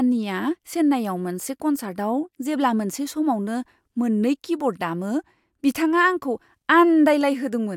यान्नीआ चेन्नाईआव मोनसे कनसार्टआव जेब्ला मोनसे समावनो मोन नै कीब'र्ड दामो बिथाङा आंखौ आन्दायलायहोदोंमोन।